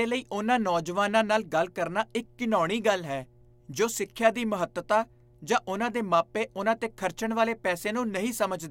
ਲਈ ਉਨ੍ਹਾਂ ਨੌਜਵਾਨਾਂ ਨਾਲ ਗੱਲ ਕਰਨਾ ਇੱਕ ਘਿਣਾਉਣੀ ਗੱਲ ਹੈ ਜੋ ਸਿੱਖਿਆ ਦੀ ਮਹੱਤਤਾ ਜਾਂ ਉਨ੍ਹਾਂ ਦੇ ਮਾਪੇ ਉਨ੍ਹਾਂ 'ਤੇ ਖਰਚਣ ਵਾਲੇ ਪੈਸੇ ਨੂੰ ਨਹੀਂ ਸਮਝਦੇ।